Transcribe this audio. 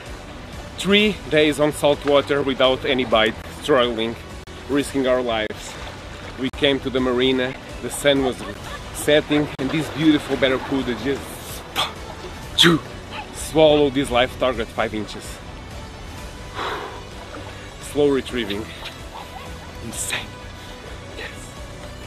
three days on salt water without any bite, struggling, risking our lives, we came to the marina the sun was setting and this beautiful barracuda just swallowed this live target 5 inches. Slow retrieving. Insane.